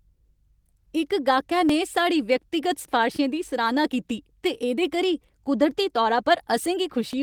इक गाह्कै ने साढ़ी व्यक्तिगत सफारशें दी सराह्ता कीती ते एह्दे करी कुदरती तौरा पर असें गी खुशी